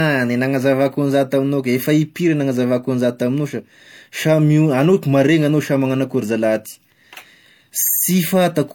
Lagny e nagnazavako an'iza taminao, ke efa impiry e nagnazavako agn'izany taminao sha, samy o- anao ko maregny anao sa magnano akory zalahy ty, sy fantako